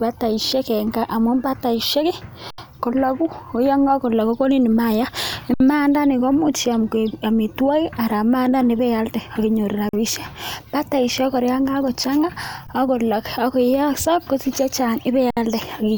bataisiek en kaa amun bataisiek ii kologu ako yon kakolok kokonin mayat, maayandani komuch iyan koik omiywokik anan maayandani iib ibealde ak inyoru rabisiek, bataisiek kora yan kakochanga ak kolok ak koiyoso kosich chechang ibealde ak